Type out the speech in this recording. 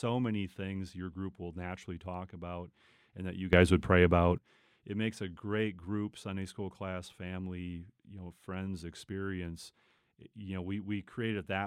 so many things your group will naturally talk about and that you guys would pray about it makes a great group Sunday school class, family, you know, friends experience. You know, we, we create it that